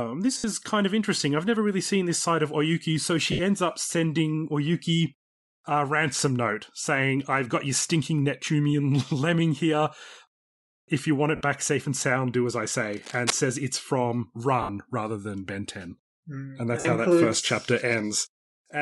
this is kind of interesting. I've never really seen this side of Oyuki. So she ends up sending Oyuki a ransom note saying, I've got your stinking Neptunian lemming here. If you want it back safe and sound, do as I say. And says it's from Run rather than Benten, Mm, and that's that how includes- that first chapter ends.